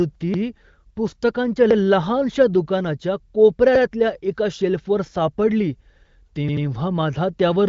आवृत्ती पुस्तकांच्या लहानशा दुकानाच्या कोपऱ्यातल्या एका शेल्फवर सापडली तेव्हा माझा त्यावर